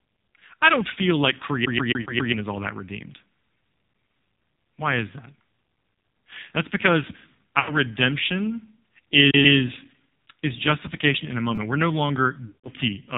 I don't feel like creation is all that redeemed. Why is that? That's because our redemption is, is justification in a moment. We're no longer guilty